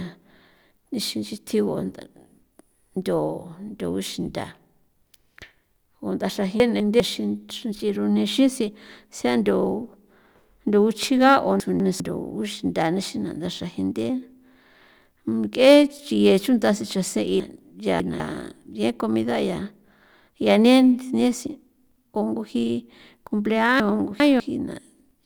ixi itjigo nda ntho nthu xintha o ndaxra jinthe nexin chirrunexin si san ntho nthuchiga o ne sen nth uxintha nexin na ndaxra jinthe ng'e chiye chunda xan sengi na ya ye comida ya ya nen ne sin unguji compleaño jina